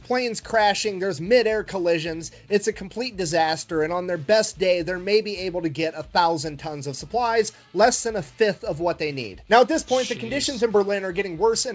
planes crashing. There's mid-air collisions. It's a complete disaster. And on their best day, they're maybe able to get a thousand tons of supplies, less than a fifth of what they need. Now, at this point, Jeez. the conditions in Berlin are getting worse and